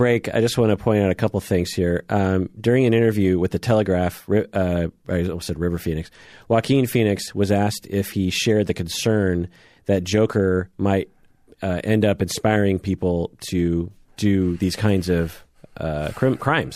break, I just want to point out a couple things here. Um, during an interview with the Telegraph, uh, I almost said River Phoenix, Joaquin Phoenix was asked if he shared the concern that Joker might uh, end up inspiring people to do these kinds of uh, crim- crimes.